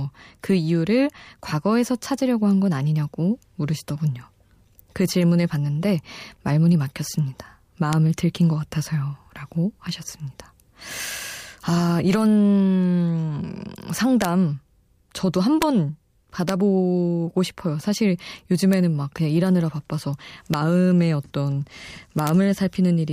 그 이유를 과거에서 찾으려고 한 건 아니냐고 물으시더군요. 그 질문을 받는데 말문이 막혔습니다. 마음을 들킨 것 같아서요. 라고 하셨습니다. 아, 이런 상담 저도 한번 받아보고 싶어요. 사실 요즘에는 막 그냥 일하느라 바빠서 마음의 어떤 마음을 살피는 일이